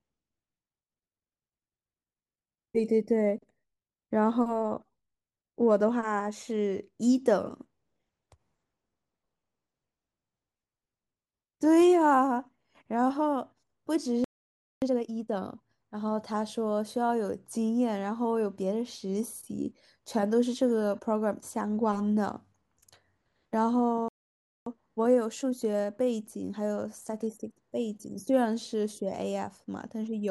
对对对，然后我的话是一等，对呀，然后不只是这个一等，然后他说需要有经验，然后有别的实习，全都是这个 program 相关的。然后我有数学背景，还有 statistics 背景，虽然是学 AF 嘛，但是